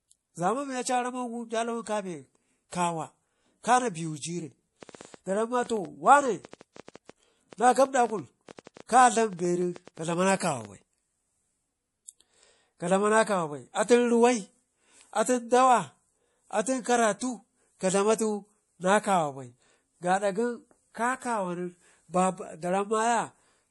zaman mi aci aramogu ja lawan kabe kawa kane bewu jire da ramma to wane na gabdakun ka dlam be nenka dlama na kawa bai ka dlama na kawa bai atu in ruwai atun dawa atun lnkaratu ka dlama tu kawa bai, gaad gən ka kawa nen dram ma ya